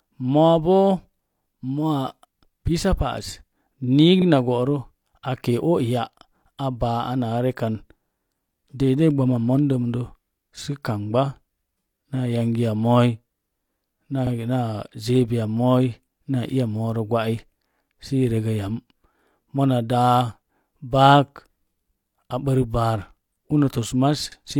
Moobo moa pisa pa az niig na bo'rə akee o’ ya abaa daidai ɓama mon dəmrə sə kamɓa naa yangi mooi naa zeebia a mooi na kia woorə gwa'ai mona daa baak a bərək baar unə tos mas sə